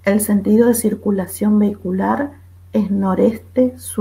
El sentido de circulación vehicular es noreste-sudoeste.